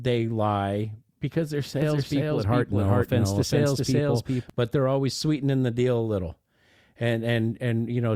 they lie because they're salespeople at heart no offense to salespeople but they're always sweetening the deal a little and and and you know